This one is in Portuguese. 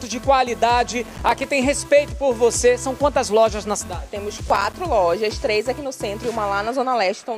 de qualidade, aqui tem respeito por você. São quantas lojas na cidade? Temos quatro lojas, três aqui no centro e uma lá na Zona Leste. Então